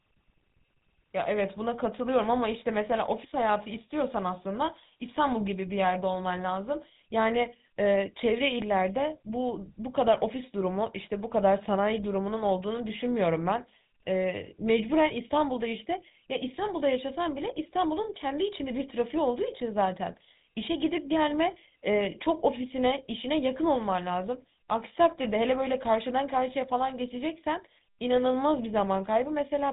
Ya evet buna katılıyorum ama işte mesela ofis hayatı istiyorsan aslında İstanbul gibi bir yerde olman lazım. Yani e, çevre illerde bu bu kadar ofis durumu işte bu kadar sanayi durumunun olduğunu düşünmüyorum ben. E, mecburen İstanbul'da işte ya İstanbul'da yaşasan bile İstanbul'un kendi içinde bir trafiği olduğu için zaten işe gidip gelme e, çok ofisine işine yakın olman lazım. Aksi takdirde hele böyle karşıdan karşıya falan geçeceksen inanılmaz bir zaman kaybı. Mesela